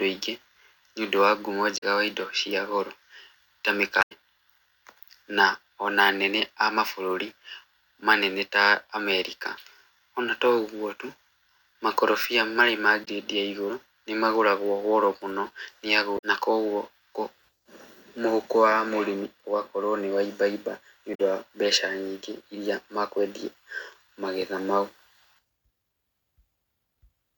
aingĩ nĩ ũndũ wa ngumo njega wa indo cia goro ta mĩkawa na ona anene a mabũrũri manene ta America. Ona to ũgwo tu makorobia marĩ ma ngirĩndi ya igũrũ nĩ magũragwo goro muno nĩ agũri na kogwo mũhuko wa mũrĩmi ũgakorwo ni waimbaimba nĩ wa mbeca nyingĩ iria makwendia magetha mau.